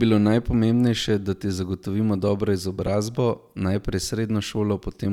bilo najpomembnejše, da ti zagotovimo dobro izobrazbo, najprej srednjo šolo, potem